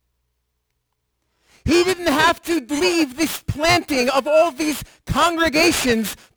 He didn't have to leave this planting of all these congregations